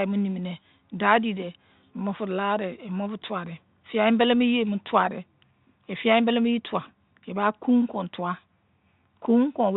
dadidei, emufu laide, fiyai embelemo yi emo tuwai dei, efiyai embelemo gi emo tuwa, eba kun kon towa, kun kon aki